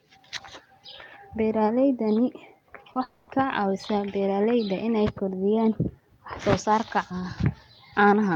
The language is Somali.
Beeralaydaani waxay ka caawisaa beeralayda inay kordhiyaan wax soo saarka caanaha.